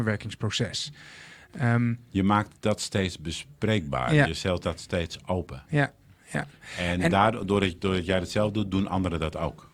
samenwerkingsproces. Ehm, je maakt dat steeds bespreekbaar. Je stelt dat steeds open. Ja, ja. En, daardoor, doordat, doordat jij dat zelf doet, doen anderen dat ook.